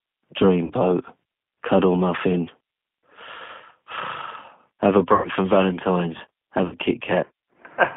Dreamboat, Cuddle Muffin. Have a break from Valentine's. Have Kit Kat.